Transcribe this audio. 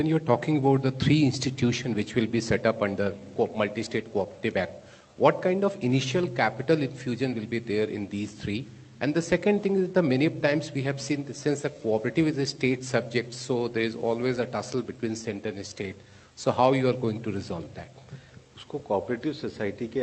when you're talking about the three institutions which will be set up under Multi-State Cooperative Act, what kind of initial capital infusion will be there in these three? And the second thing is that many times we have seen, since the cooperative is a state subject, so there is always a tussle between center and state. So how you are going to resolve that? उसको cooperative society के